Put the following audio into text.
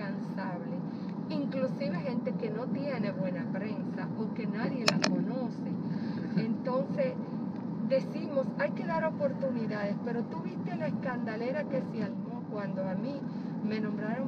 incansable. Inclusive gente que no tiene buena prensa o que nadie la conoce. Entonces, decimos, hay que dar oportunidades, pero tú viste la escandalera que se armó cuando a mí me nombraron